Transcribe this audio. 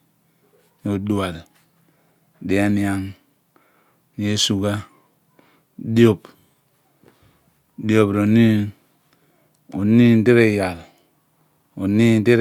odual dianion esugha dioph dioph r'oniin oniin di r'iyal onim